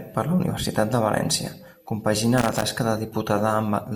per la Universitat de València, compagina la tasca de diputada amb